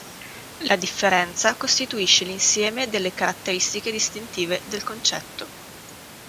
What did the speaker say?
La differenza costituisce l'insieme delle "caratteristiche distintive" del concetto.